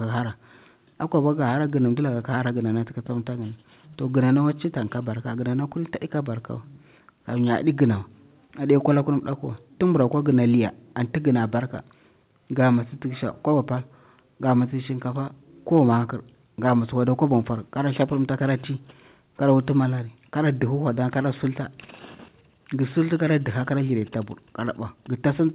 ki hara akwabi gi hara gina mdilaka ki hara nati ki tramta ninga to gina na waci tanka barka gina na kulin tadika barkawa kanya adi ginawa ade kwa laku nap dakuwa tum burakwa gina na liya anti gina barka ga mas tiksha kob pal ga mas shinkafa kob makir ga mas wada kob nfor kar thepramta kara ti kara wuti malari kara dihhi wadanga kara sulta gi sulta kara dihha kara therita bur kara bwa gi tasimtata